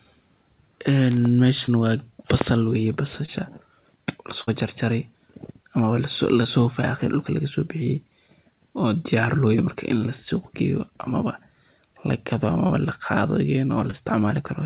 Een meshan wa basal weye, basasha lasojarjare oo lasofaqe oo dulka lasobixiye oo diyar waye marka la suq geyo amaba lagado ama laqado oo laistacmali karo